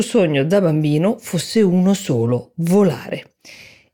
sogno da bambino fosse uno solo, volare